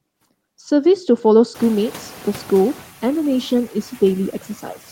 service to fellow school mates the school and the nation is a daily exercise